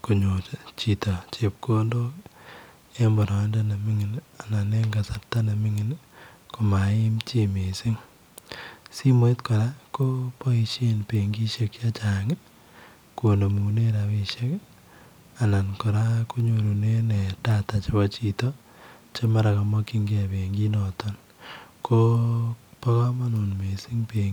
konyoor chitoo chepkondook en baraindaa ne mingiin anan en kasarta ne mingiin simoit kora ko boisien benkishek che chaang anan kobemunenen [data ] chebo chitoo che mara kamakyingei benkkit notoon bo kamanut